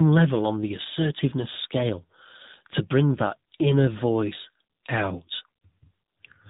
level on the assertiveness scale to bring that inner voice out.